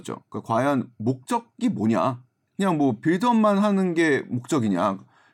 그 과연 목적이 뭐냐? 그냥 뭐 빌드업만 하는 게 목적이냐?